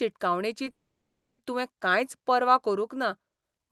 शिटकावणेची तुवें कांयच पर्वा करूंक ना